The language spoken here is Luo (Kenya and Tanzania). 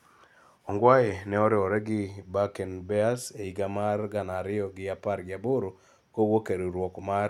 Ongwae ne oriwore gi Bakken Bears e higa mar gana ariyo gi apar gi aboro kowuok e riwruok mar